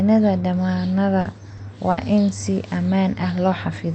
dammaanadda waa in si ammaan ah loo xafidaa.